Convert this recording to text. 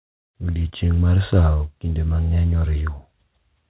Odiechieng’ mar sawo kinde mang’eny oriwo